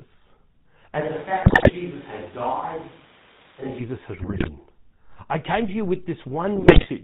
and the fact that Jesus had died and Jesus has risen. I came to you with this one message.